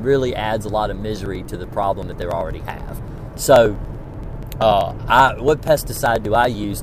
really adds a lot of misery to the problem that they already have. So, uh, I what pesticide do I use